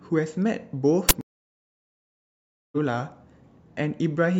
Who has Met Both Abdullah and Ibrahim